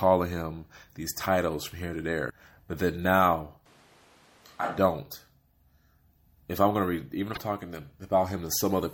calling him these titles from here to there. But then now, I don't. If I'm going to read, even talking to, about him to some other